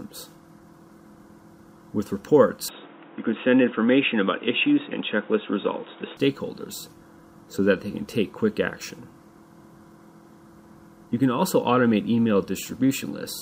With reports, you can send information about issues and checklist results to stakeholders so that they can take quick action. You can also automate email distribution lists